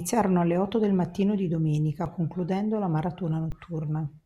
Iniziarono alle otto del mattino di domenica, concludendo la maratona notturna.